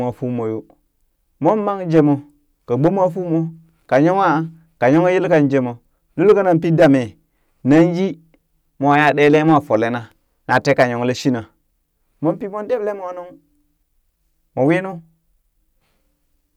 fuu yoo moon mang jemoo ka gboma fuu mo ka yongha ka yonghe yelkan jemoo. lul kanan pii damee nan yi mwa ya ɗele mwa foleena na taka yonghle shina moon pii moon ɗeɓle mwa nuŋ, mwa winu